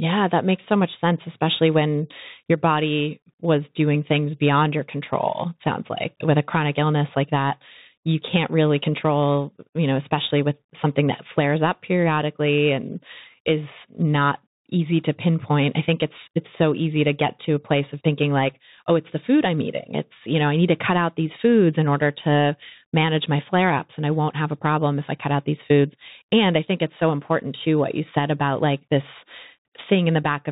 Yeah, that makes so much sense, especially when your body was doing things beyond your control, it sounds like. With a chronic illness like that, you can't really control, you know, especially with something that flares up periodically and is not easy to pinpoint. I think it's it's so easy to get to a place of thinking like, oh, it's the food I'm eating. It's, you know, I need to cut out these foods in order to manage my flare-ups and I won't have a problem if I cut out these foods. And I think it's so important too what you said about like this thing in the back of